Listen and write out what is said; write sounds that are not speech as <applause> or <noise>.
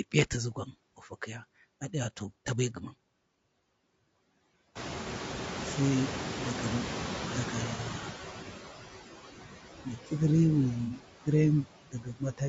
P’iyatiʒi gwan ghi fakhiya a digha to ta be gyima Sai daga <hesitation> <unintelligible> matakin